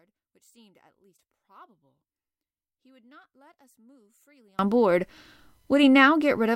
which seemed at least probable. He would not let us move freely on board. Would he now get rid of